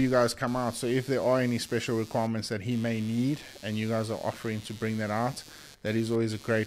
you guys come out, so if there are any special requirements that he may need and you guys are offering to bring that out, that is always a great